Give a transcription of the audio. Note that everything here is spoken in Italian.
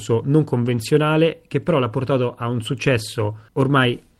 non convenzionale che però l'ha portato a un successo ormai